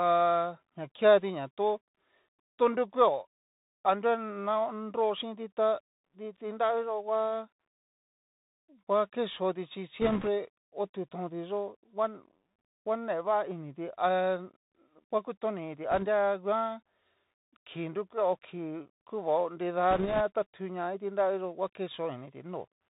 ta ña keati ña tó, to nrukueo a ña na nroxinti tá, kiti nraviyo ngua ke choti chi siempre otu konti yó ngua ne va initi a ngua kutoni initi anringuan kii nrukueo kii kuvao nidania tatu ña kiti nraviyó ngua ke cho initi nó,